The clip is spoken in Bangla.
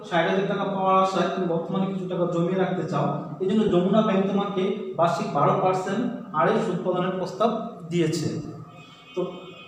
ষাট হাজার টাকা পাওয়ার আশায় তুমি বর্তমানে কিছু টাকা জমিয়ে রাখতে চাও এই জন্য যমুনা ব্যাংক তোমাকে বার্ষিক বারো পার্সেন্ট আড়াই সুদ প্রদানের প্রস্তাব দিয়েছে তো